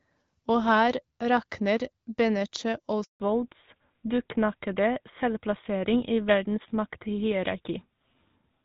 Og her rakner Benneche Osvolds dukknakkede selvplassering i verdens makthierarki.